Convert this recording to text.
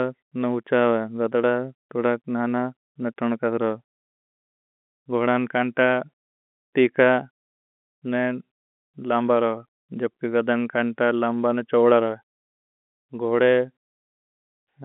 न उच्छा है। तोड़ाक नाना न तौनकादरो। कांटा तीका न लांबारो। गधान कांटा लांबा न चोड़ारो।